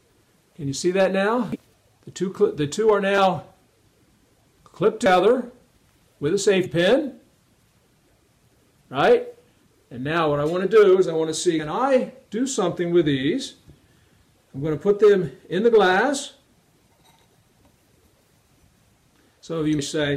Can you see that now? The two, the two are now clipped together with a safety pin, right? And now what I want to do is I want to see, can I do something with these? I'm going to put them in the glass. Some of you may say,